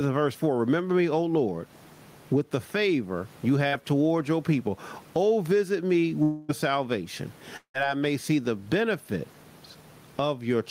in verse 4 Remember me, O Lord, with the favor you have toward your people. O visit me with your salvation, that I may see the benefits of your